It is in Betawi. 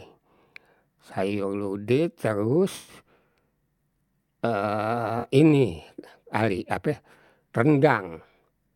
sayur lodeh terus ini kali eh ape rendang,